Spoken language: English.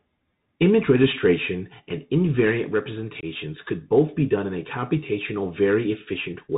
Image registration and invariant representations could both be done in a computationally very efficient